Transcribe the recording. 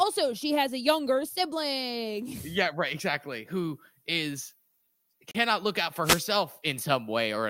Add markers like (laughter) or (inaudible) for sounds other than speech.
Also, she has a younger sibling. (laughs) Yeah, right, exactly. Who is cannot look out for herself in some way or